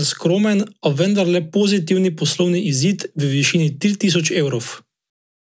skromen, a vendarle pozitivni poslovni izid v višini tri tisoč evrov.